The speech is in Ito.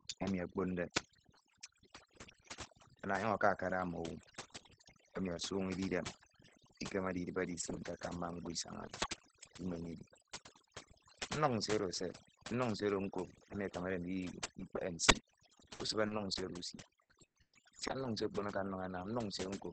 emi okponde ana ọyañ aka akada mm'oeu emi osoñide idem ikemede idibere e is in ke akamba mkpo isañ Oro imen idi nduk nsie Oro self nduk nsiere Oro nko emi ekemede ndikpehe nsi usibe nduk nsie Oro usi, siak nduk nsie okpon akana nduk enañ saik unuk nsie nko